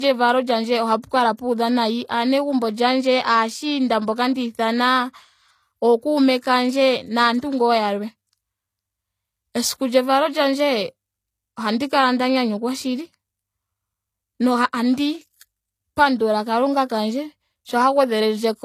lyevalo lyandje ohapu kala puudha nayi. aanegumbo lyandje. aashiinda mboka nda ithana. ookume kandje. naantu ngaa yalwe. esiku lyevalo lyandje ohandi kala nda nyanyukwa shili nohandi pandula kalunga kandje sho ha gwedhelendjeko